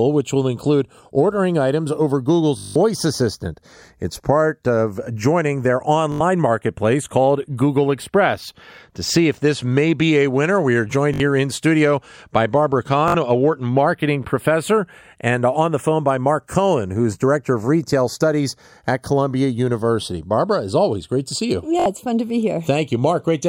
which will include ordering items over Google's voice assistant. It's part of joining their online marketplace called Google Express to see if this may be a winner. We are joined here in studio by Barbara Kahn, a Wharton marketing professor, and on the phone by Mark Cohen, who's director of retail studies at Columbia University. Barbara, as always, great to see you. Yeah, it's fun to be here. Thank you, Mark. Great to